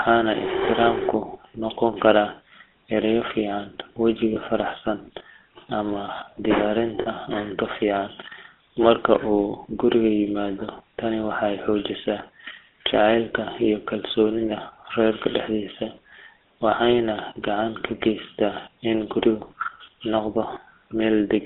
waxaana ixtiraamku noqon karaa ereyo fiican, wejiga faraxsan, ama diyaarinta cunto fiican marka uu guriga yimaado. Tani waxay xoojisaa jacaylka iyo kalsoonida reerka dhexdiisa, waxayna gacan ka geysataa in gurigu noqdo meel daggan